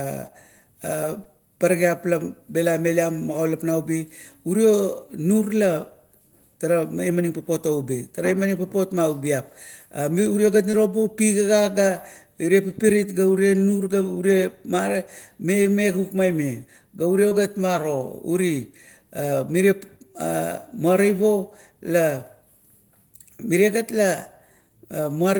parakgiap la mela meliam magaulap nau ubi. Urio, nur la tara imaning papot oubi, ga papot maubiap. Urie gat nirobu la pigagagaire pipirit ga ure nur, ga mare mime kuk maime. Ga ure ga maro uri maro muarapo la, meregat la